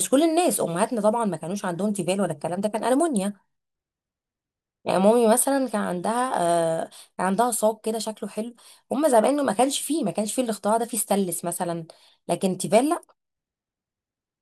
مش كل الناس امهاتنا طبعا ما كانوش عندهم تيفال ولا الكلام ده كان الومنيا يعني مامي مثلا كان عندها آه كان عندها صاج كده شكله حلو هم زمان ما كانش فيه ما كانش فيه الاختراع ده فيه ستانلس مثلا لكن تيفال